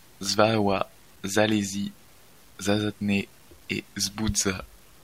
Szczawa, Zalesie, Zasadne et Zbludza.